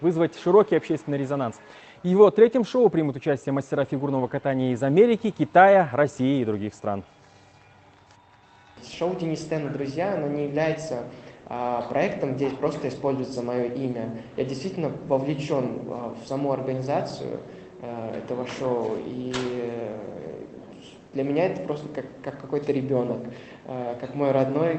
вызвать широкий общественный резонанс. В его третьем шоу примут участие мастера фигурного катания из Америки, Китая, России и других стран. Шоу «Денис Тен друзья» оно не является а, проектом, где просто используется мое имя. Я действительно вовлечен а, в саму организацию а, этого шоу, и э, для меня это просто как, как какой-то ребенок, а, как мой родной